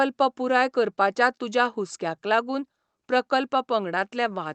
पुराय करपाच्या तुज्या हुसक्याक लागून प्रकल्प पंगडातलें